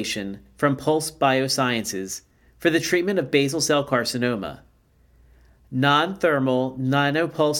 from Pulse Biosciences for the treatment of basal cell carcinoma. Non thermal nanopulse